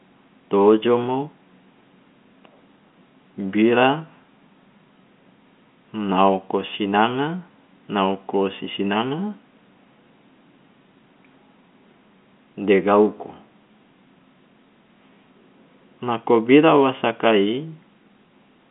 to ojomo bira, naoko sinanga naoko sisinanga, de gauku, nako bira wa sakai